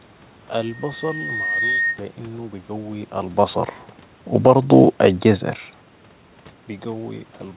البصل معروف بي انو بيقوي البصر و برضو الجزر بقوي